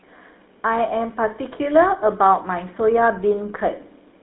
I am particular about my Soya Beancurd